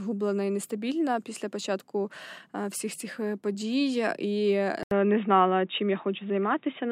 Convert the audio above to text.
розгублена і нестабільна після початку е, всіх цих е, подій і не знала, чим я хочу займатися